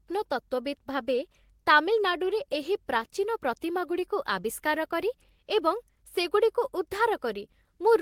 ପ୍ରତ୍ନତତ୍ତ୍ୱବିତ୍ ଭାବେ, ତାମିଲନାଡ଼ୁରେ ଏହି ପ୍ରାଚୀନ ପ୍ରତିମାଗୁଡ଼ିକୁ ଆବିଷ୍କାର କରି ଏବଂ ସେଗୁଡ଼ିକୁ ଉଦ୍ଧାର କରି ମୁଁ